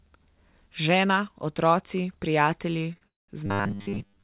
Žena, otroci, prijatelji, znanci...